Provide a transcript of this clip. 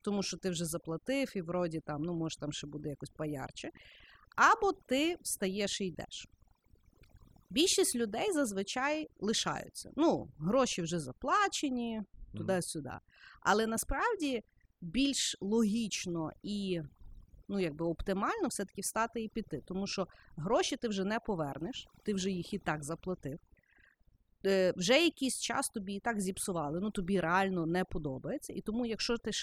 тому що ти вже заплатив, і вроді там, ну, може, там ще буде якось поярче. Або ти встаєш і йдеш. Більшість людей зазвичай лишаються. Ну, гроші вже заплачені, туди-сюди. Але насправді більш логічно і ну, якби оптимально все-таки встати і піти. Тому що гроші ти вже не повернеш, ти вже їх і так заплатив. Е, вже якийсь час тобі і так зіпсували, ну тобі реально не подобається. І тому, якщо ти ще